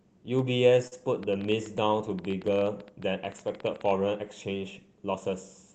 U B S put the miss down to bigger than expected foreign exchange losses